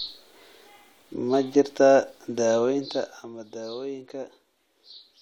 Ma jirtaa daawaynta ama dawooyinka